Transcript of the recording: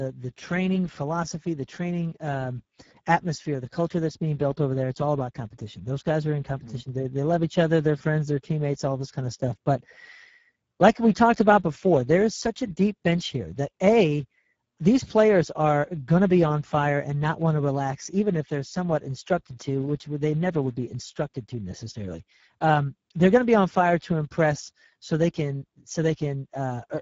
the the training philosophy, the training um, atmosphere, the culture that's being built over there, it's all about competition. Those guys are in mm-hmm. competition. They they love each other, they're friends, they're teammates, all this kind of stuff. But like we talked about before, there is such a deep bench here that a these players are going to be on fire and not want to relax, even if they're somewhat instructed to, which they never would be instructed to necessarily. Um, they're going to be on fire to impress, so they can so they can uh,